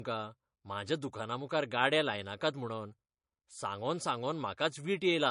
तुमकां म्हाज्या दुकानामुखार गाडे लायनाकात म्हुणोन? सांगोन सांगोन म्हाकाच वीट येयला